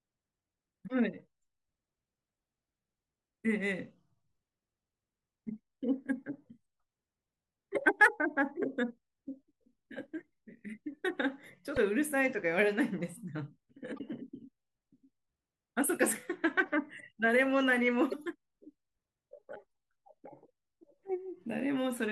はい。ええ。ええ ちょとうるさいとか言われないんですかあ、そっか、そっか 誰も何も 誰もそれ